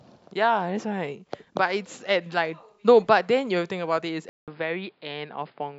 ya that's why but it's at like no but then you think about it's at the very end of